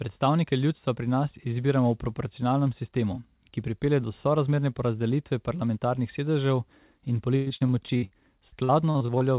Predstavnike ljudstva pri nas izbiramo v proporcionalnem sistemu, ki pripelje do sorazmerne porazdelitve parlamentarnih sedežev in politične moči, skladno z voljo